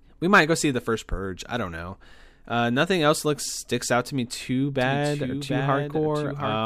we might go see the first purge. I don't know. Uh, nothing else looks sticks out to me too bad or too hardcore. Um,